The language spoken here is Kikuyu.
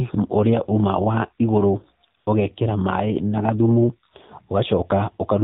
ũrĩa uma wa igũrũ, ũgekĩra maĩĩ na gathumu, ũgacoka